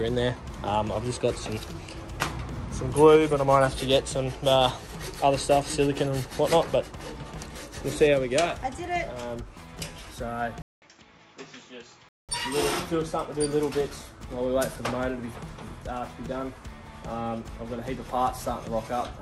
in there. Um, I've just got some some glue, but I might have to get some uh, other stuff, silicon and whatnot, but we'll see how we go. I did it. Um, so this is just little, do something, do little bits while we wait for the motor to be, uh, to be done. Um, I've got a heap of parts starting to rock up.